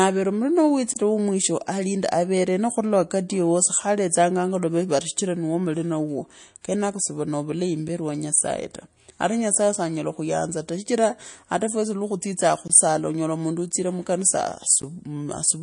navere mulina wuao witsire wo mwisho alinda averena khurula wakati ilya yosi khaletsaanga angalove vari shichira niwoo mulina wuuo kenako sikari vulai imberi wa nyasaye ta. Ata nyasaye sangala okhuyanza ta sichira atafwesi mwakhutsitsanga khusala nonyola mundu uutsire mukanisa asubui